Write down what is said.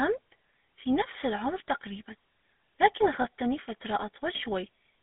تعلمت في نفس العمر تقريبا اخذتني فترة اطول شوي